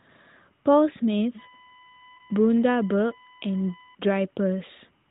Paul Smith Bundaberg and Drypers